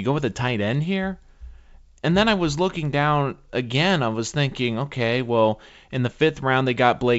you go with a tight end here. And then I was looking down again. I was thinking, okay, well, in the fifth round, they got Blake